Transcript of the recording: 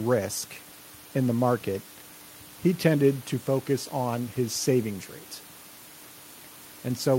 risk in the market, he tended to focus on his savings rate. And so